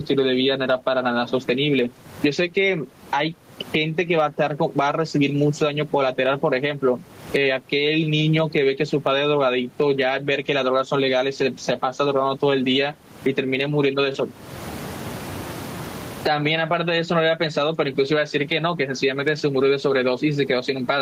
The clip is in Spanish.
estilo de vida no era para nada sostenible. Yo sé que hay gente que va a estar, con- va a recibir mucho daño colateral, por ejemplo. eh, aquel niño que ve que su padre es drogadicto, ya al ver que las drogas son legales, se, se pasa drogando todo el día y termina muriendo también, aparte de eso, no lo había pensado, pero incluso iba a decir que no, que sencillamente se murió de sobredosis y se quedó sin un